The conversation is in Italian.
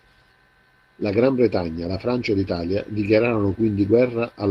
La Gran Bretagna, la Francia e l'Italia dichiararono quindi guerra alla